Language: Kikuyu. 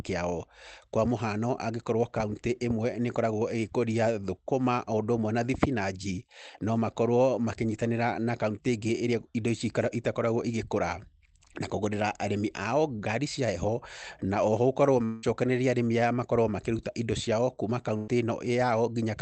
kĩao, kwa mũhano angĩkorwo kauntĩ ĩmwe nĩ ĩkoragwo ĩgĩkoria thũkũma o ũndũ ũmwe na thibinagi, no makorwo makĩnyitanĩra na kauntĩ ĩngĩ ĩrĩa indo icio itakoragwo igĩkora, na kũgũrĩra arĩmi ao ngari cia hehe na oho gũkorwo magĩcokanĩrĩria arĩmi aya makorwo makĩruta indo ciao kuuma kauntĩ ĩno ĩyao, nginya